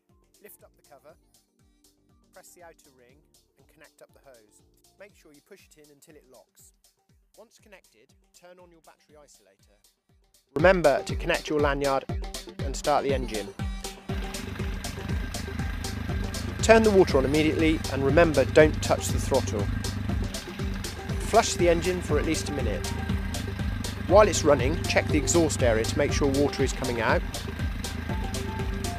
Lift up the cover, press the outer ring and connect up the hose. Make sure you push it in until it locks. Once connected, turn on your battery isolator. Remember to connect your lanyard and start the engine. Turn the water on immediately and remember don't touch the throttle. Flush the engine for at least a minute. While it's running, check the exhaust area to make sure water is coming out.